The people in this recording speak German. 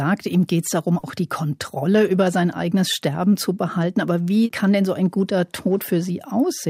ihm geht es darum, auch die Kontrolle über sein eigenes Sterben zu behalten. Aber wie kann denn so ein guter Tod für Sie aussehen?